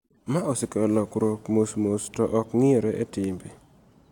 Ma osekelo lokruok mos mos to ok ng�iyore e timbe.